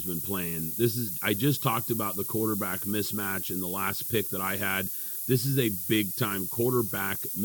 been playing. This is I just talked about the quarterback mismatch in the last pick that I had. This is a big time quarterback